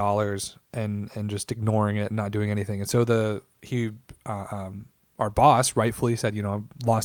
dollars and and just ignoring it and not doing anything. And so the he uh, um, our boss rightfully said, you know, I have lost